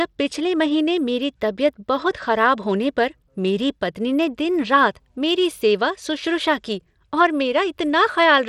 जब पिछले महीने मेरी तबियत बहुत खराब होने पर मेरी पत्नी ने दिन रात मेरी सेवा सुश्रुषा की और मेरा इतना ख्याल